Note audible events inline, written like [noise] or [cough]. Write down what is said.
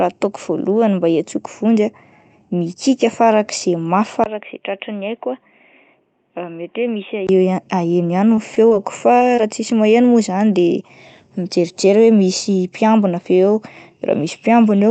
ataoko voalohan'ny mba hiantsoko vonjy ah, mihikika farak'izay mafy farak'izay tratriny aiko ah, [hesitation] mety hoe isy aeo-aheno ihany ny feoko fa raha tsisy maheno mo zany de mijerijery aho hoe misy mpiambina ve eo? De raha misy mpiambina